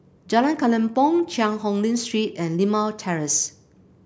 Jalan Kelempong Cheang Hong Lim Street and Limau Terrace